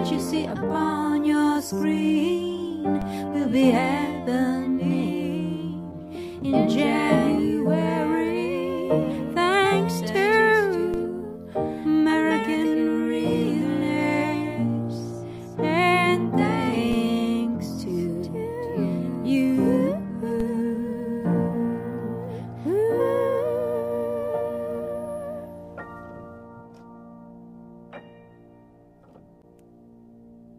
you see upon your screen will be happening in January. you